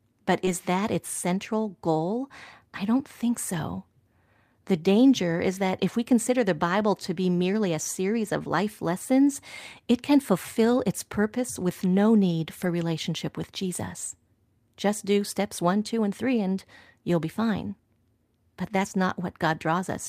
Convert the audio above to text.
But is that its central goal? I don't think so. The danger is that if we consider the Bible to be merely a series of life lessons, it can fulfill its purpose with no need for relationship with Jesus. Just do steps one, two, and three, and you'll be fine but that's not what God draws us